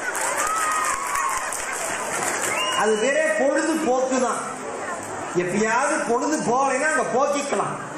அது வேற பொழுது போக்கு தான் எப்பயாவது பொழுது போகலைன்னா அங்க போக்கிக்கலாம்